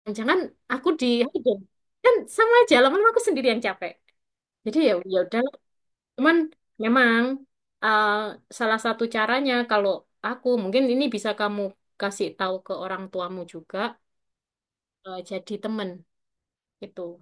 jangan-jangan aku di hidden. Kan sama aja, lama-lama aku sendiri yang capek. Jadi ya ya udah, cuman memang uh, salah satu caranya kalau aku mungkin ini bisa kamu kasih tahu ke orang tuamu juga eh, jadi teman itu.